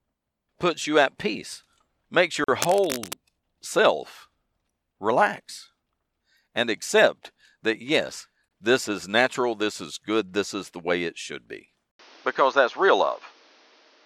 puts you at peace, makes your whole self relax and accept that, yes, this is natural, this is good, this is the way it should be. Because that's real love.